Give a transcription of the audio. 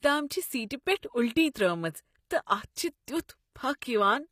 تام چھےٚ سیٖٹہ پٮ۪ٹھ الٹی ترٛٲومٕژ تہٕ اتھ چھ تیتھ پھکھ یوان۔